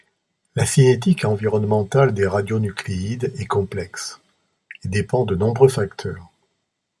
La cinétique environnementale des radionucléides est complexe et dépend de nombreux facteurs.